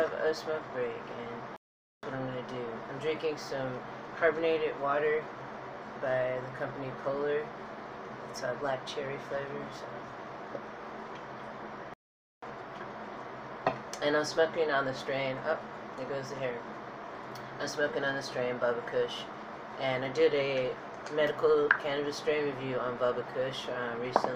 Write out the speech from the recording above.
a smoke break, and what I'm going to do. I'm drinking some carbonated water by the company Polar. It's a black cherry flavor, so And I'm smoking on the strain. Up oh, there goes the hair. I'm smoking on the strain Bubba Kush, and I did a medical cannabis strain review on Bubba Kush uh, recently,